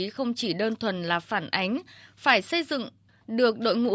không chỉ đơn thuần là phản ánh, phải xây dựng được đội ngũ